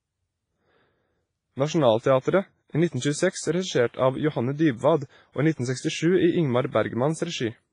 Nationaltheatret, i 1926 regissert av Johanne Dybwad og i 1967 i Ingmar Bergmans regi.